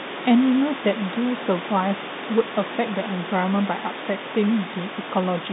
animals that do survive would affect the environment by upsetting the